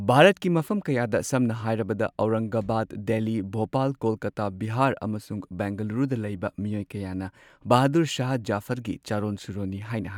ꯚꯥꯔꯠꯀꯤ ꯃꯐꯝ ꯀꯌꯥꯗ, ꯁꯝꯅ ꯍꯥꯏꯔꯕꯗ ꯑꯧꯔꯪꯒꯕꯥꯗ, ꯗꯦꯜꯂꯤ, ꯚꯣꯄꯥꯜ, ꯀꯣꯜꯀꯥꯇꯥ, ꯕꯤꯍꯥꯔ, ꯑꯃꯁꯨꯡ ꯕꯦꯡꯒꯂꯨꯔꯨꯗ ꯂꯩꯕ ꯃꯤꯑꯣꯢ ꯀꯌꯥꯅ ꯕꯍꯥꯗꯨꯔ ꯁꯥꯍ ꯓꯐꯔꯒꯤ ꯆꯔꯣꯟ ꯁꯨꯔꯣꯟꯅꯤ ꯍꯥꯏꯅ